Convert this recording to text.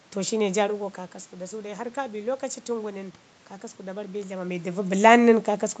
to shine ja roko kaakasku dasu dai harr kabe lokaci tən gu nən kaakasku da bari bi dlama mi dəvu bəlan nən kaakasku